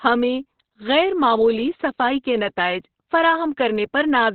ہمیں غیر معمولی صفائی کے نتائج فراہم کرنے پر ناز